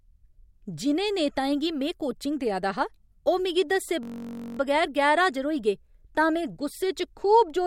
जि'नें नेताएं गी में कोचिंग देआ दा हा, ओह् मिगी दस्से बगैर गैरहाजर होई गे तां में गुस्से च खूब